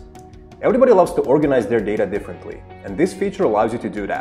Everybody loves to organize their data differently, and this feature allows you to do that,